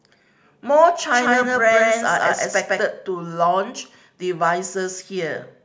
more China brands are expected to launch devices here